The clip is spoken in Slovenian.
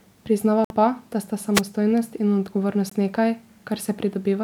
Priznava pa, da sta samostojnost in odgovornost nekaj, kar se pridobiva